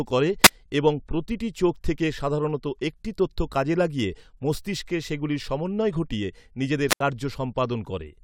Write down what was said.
করে এবং প্রতিটি চোখ থেকে সাধারণত একটি তথ্য কাজে লাগিয়ে মস্তিষ্কে সেগুলির সমন্বয় ঘটিয়ে নিজেদের কার্য সম্পাদন করে।